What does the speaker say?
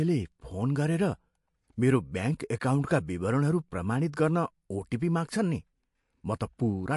phone गरेर मेरो bank एकाउन्टका विवरणहरू प्रमाणित गर्न ओटिपी माग्छन् नि, म त पुरा